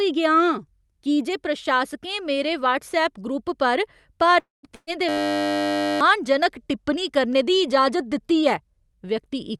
गेआ आं की जे प्रशासकें मेरे व्हट्सऐप ग्रुप पर भारतियें दे अपमानजनक टिप्पनी करने दी इजाजत दित्ती ऐ। व्यक्ति